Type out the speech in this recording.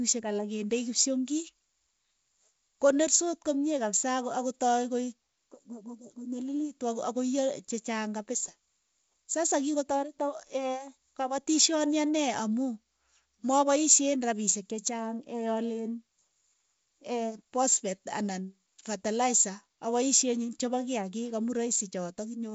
petushek alak kindei kipsyongiik, konersoot komie kapsa ako- akotae koek ko- ko- ko konyalilitu ako- ko koiyee che chaang kapisa, sasa kikotoreto kapatishoni anee amu mapaisheen rapishek che chaang aaleen pospet anan fatalaisa, apaishen che pa kiakiik amu raisi chotok kinyoruu